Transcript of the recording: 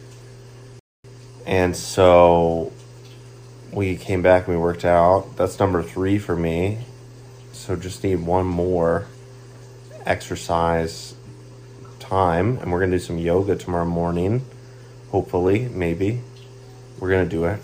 And so we came back and we worked out. That's number three for me. So just need one more exercise time. And we're going to do some yoga tomorrow morning. Hopefully, maybe. We're going to do it